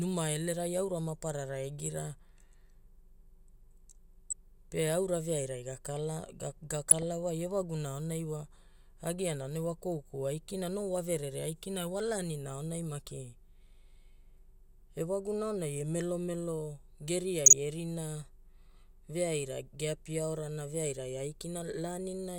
numa elerai aura maparara egira pe aura veairai ga kalawai. Ewaguna aonai wa agiaana aonai wa koukou aikina. No wa verere aikina, wa laaninai aonai maki ewaguna aonai e melomelo geriai e rinaa veaira ge api aorana veaira aikina laaninai